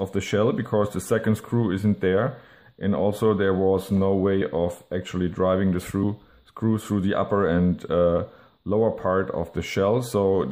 of the shell because the second screw isn't there. And also there was no way of actually driving the through, screw through the upper and uh, lower part of the shell. So